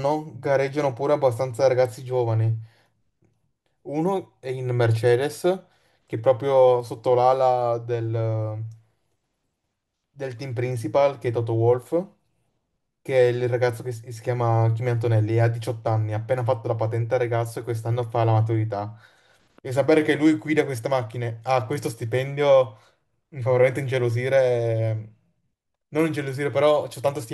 gareggiano pure abbastanza ragazzi giovani. Uno è in Mercedes, che è proprio sotto l'ala del, del team principal, che è Toto Wolff, che è il ragazzo che si si chiama Kimi Antonelli, ha 18 anni, ha appena fatto la patente al ragazzo e quest'anno fa la maturità. E sapere che lui guida queste macchine, ha questo stipendio, mi fa veramente ingelosire. Non ingelosire, però c'ho tanta stima